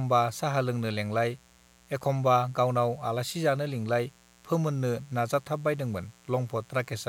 एखमबा साहा लोंनो लेंलाय एखमबा गावनाव आलासि जानो लिंलाय फोमोननो नाजाथाबबाइदोंमोन लंफत राकेस